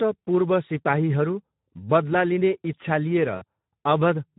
पूर्व सिपाहीहरू बदला लिने इच्छा लिएर अवध